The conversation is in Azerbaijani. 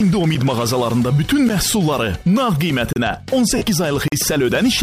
İndi Omid mağazalarında bütün məhsulları nağd qiymətinə 18 aylıq hissəli ödənişlə